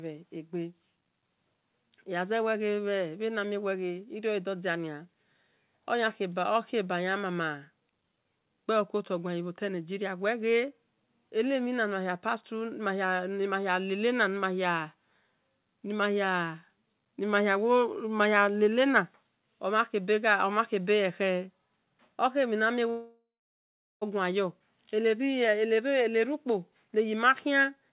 bhe namie ghe irioda nia okhien ebayaghelo kholo bhi nigeria whe ghe eni emhia na ni ma hia through na ni mahia le lena omhan khebe leke okhe min namien guanyor ene rukpo neyim hakhian